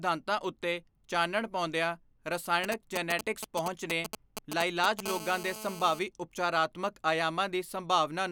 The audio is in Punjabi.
ਸਿਧਾਂਤਾਂ ਉੱਤੇ ਚਾਨਣ ਪਾਉਂਦਿਆਂ ਰਸਾਇਣਕ ਜੀਨੈਟਿਕਸ ਪਹੁੰਚ ਨੇ ਲਾਇਲਾਜ ਰੋਗਾਂ ਦੇ ਸੰਭਾਵੀ ਉਪਚਾਰਾਤਮਕ ਆਯਾਮਾਂ ਦੀ ਸੰਭਾਵਨਾ